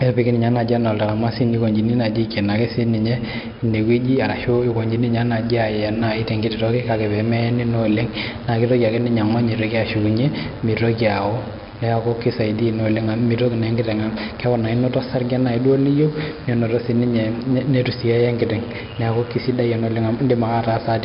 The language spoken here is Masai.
epiki ninye naaji enaa oltaramasi nikonjini naaji aiken ake sininye ewueji arashu ikonjini ninye naaji ayen naaji tenkiti toki kake pemeyeni naa oleng' naa kitoki ake ninye eng'ony aitoki ashukunyie mitoki awo neku kisaidia ina oleng' amu mitoki naa enkiteng' keku naa inoto osarge naiduo liyieu nenoto sininye netu sii eye enkiteng' neku kisidai ena oleng' amu indim ake ataasa ata